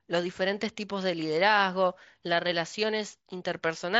los diferentes tipos de liderazgo, las relaciones interpersonales